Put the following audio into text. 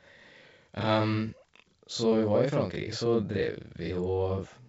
Så vi var i Frankrike, så dreiv vi å f...